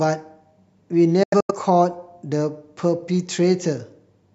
but we never caught the perpetrator